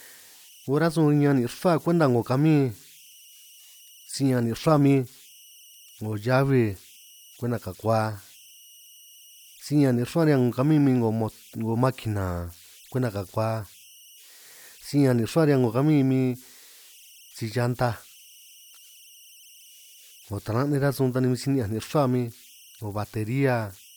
'Ngo rasun niñan nin' rruhua kwenta 'ngo kamin si ña'an nin' rruhua min 'ngo llabe kwenta kakua, si ña'an nin' rruhua riñan 'ngo kamin min 'ngo mo' 'ngo makina kwenta kakua, si ña'an nin' rruhua riñan 'ngo kamin min si llantaj 'ngo taran' nej rasun ta ni min si ña'an nin' rruhua min, 'ngo bateria